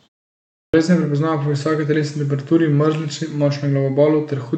Bolezen prepoznamo po visoki telesni temperaturi, mrzlici, močnem glavobolu ter